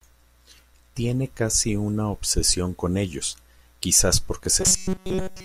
Tiene casi una obsesión con ellos, quizás porque se siente